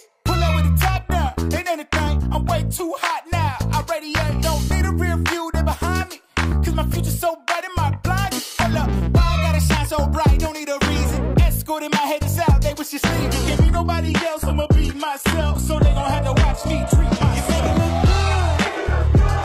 I'm way too hot now. I radiate, don't need a rear view, they behind me. Cause my future's so bright in my blind. Hold up, why I gotta shine so bright? Don't need a reason. Escorting my haters out, they was just leaving. Can't be nobody else, I'ma be myself. So they gon' have to watch me treat myself.